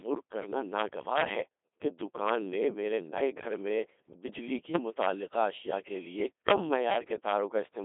کرنا ناگوار ہے کہ دکان نے میرے نئے گھر میں بجلی کی متعلقہ اشیاء کے لیے کم معیار کے تاروں کا استعمال